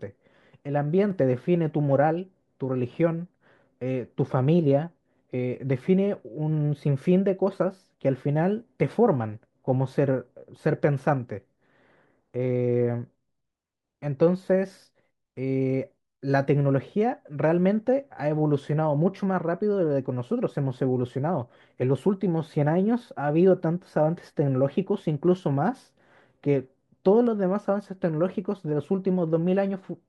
El ambiente define tu moral, tu religión, eh, tu familia, eh, define un sinfín de cosas que al final te forman como ser, ser pensante. Eh, entonces, eh, la tecnología realmente ha evolucionado mucho más rápido de lo que nosotros hemos evolucionado. En los últimos 100 años ha habido tantos avances tecnológicos, incluso más, que todos los demás avances tecnológicos de los últimos 2000 años fu-